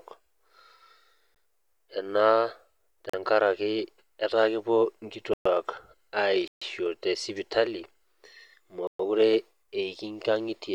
enaa tengaraki etaa kepuo inkituak aisho tesipitali mokure eiki ingang'itie